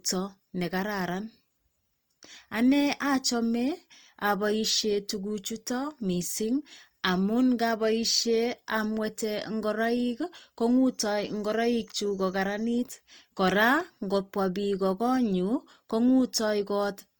nekararan, anee ochome oboishen tukuk chutok missing amun ikabooshen amweten ingoroik kii konguuto ngoroik chuuk kokaranit koraa ikobwa bik kokonyun konguuto kot